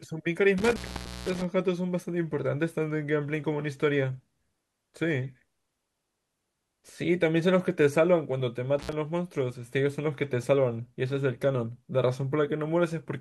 son bien carismáticos, esos gatos son bastante importantes tanto en gameplay como en historia. Sí. Sí, también son los que te salvan cuando te matan los monstruos. Este, ellos son los que te salvan. Y ese es el canon. La razón por la que no mueres es porque